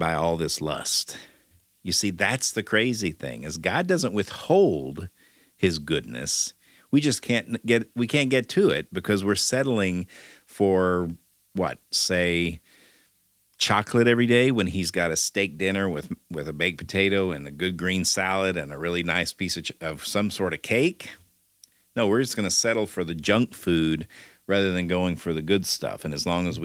by all this lust. You see, that's the crazy thing is God doesn't withhold his goodness. We just can't get we can't get to it because we're settling for what, say chocolate every day when he's got a steak dinner with with a baked potato and a good green salad and a really nice piece of, of some sort of cake. No, we're just going to settle for the junk food rather than going for the good stuff. And as long as we